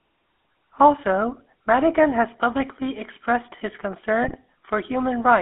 Also, Madigan has publicly expressed his concern for human